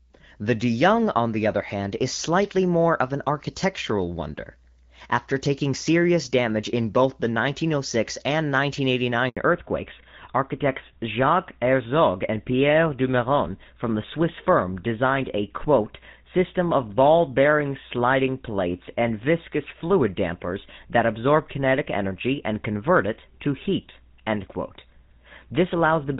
The de Young, on the other hand, is slightly more of an architectural wonder after taking serious damage in both the 1906 and 1989 earthquakes, architects Jacques Herzog and Pierre de Meuron from the Swiss firm designed a quote, system of ball bearing sliding plates and viscous fluid dampers that absorb kinetic energy and convert it to heat. This allows the